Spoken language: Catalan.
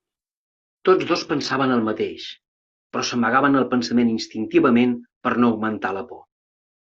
Tots dos pensaven el mateix, però s'amagaven el pensament instintivament per no augmentar la por.